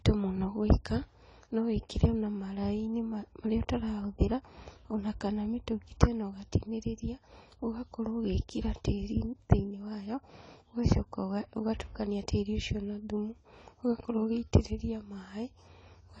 mũno gũĩka, no wĩkĩre ona maraĩ-inĩ marĩa ũtarahũthĩra, ona kana mĩtũngi ta ĩno ũgatinĩrĩria ũgakorwo ũgĩĩkĩra tĩri thĩinĩ wayo, ũgacoka ũgatukania tĩri ũcio na thumu, ũgakorwo ũgĩitĩrĩria maaĩ,